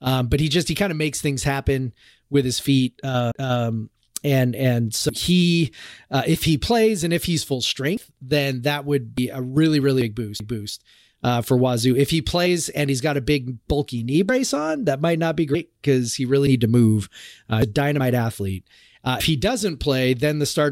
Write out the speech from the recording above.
um, but he just he kind of makes things happen with his feet. Um, and and so he, uh, if he plays and if he's full strength, then that would be a really really big boost uh, for Wazoo. If he plays and he's got a big bulky knee brace on, that might not be great because he really need to move. Uh, a dynamite athlete. Uh, if he doesn't play, then the starter